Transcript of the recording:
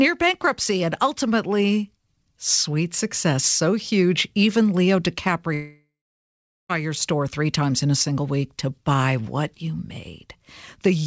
near bankruptcy, and ultimately Sweet success, so huge, even Leo DiCaprio by your store three times in a single week to buy what you made. The